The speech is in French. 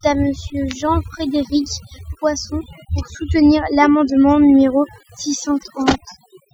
à Monsieur Jean-Frédéric Poisson, pour soutenir l’amendement numéro six cent trente.